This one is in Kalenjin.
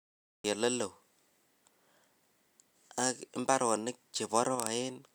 ole loo AK mbaronik che boroen